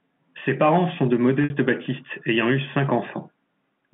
Ses parents sont de modestes baptistes ayant eu cinq enfants,